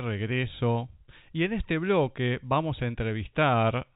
regreso y en este bloque vamos a entrevistar